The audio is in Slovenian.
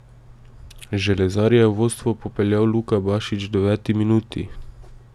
Železarje je v vodstvo popeljal Luka Bašič v deveti minuti.